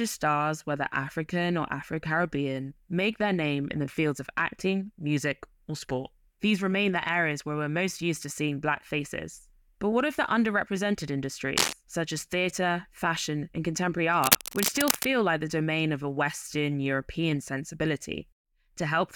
stars, whether African or Afro Caribbean, make their name in the fields of acting, music, or sport. These remain the areas where we're most used to seeing black faces. But what of the underrepresented industries, such as theatre, fashion, and contemporary art, which still feel like the domain of a Western European sensibility? To help